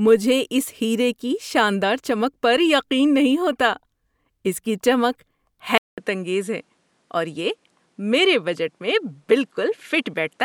مجھے اس ہیرے کی شاندار چمک پر یقین نہیں ہوتا! اس کی چمک حیرت انگیز ہے، اور یہ میرے بجٹ میں بالکل فٹ بیٹھتا